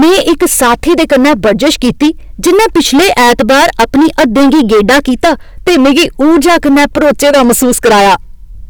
में इक साथी दे कन्नै बरजश कीती जि'न्नै पिछले ऐतबार अपनी हद्दें गी गेडा कीता ते मिगी ऊर्जा कन्नै भरोचे दा मसूस कराया।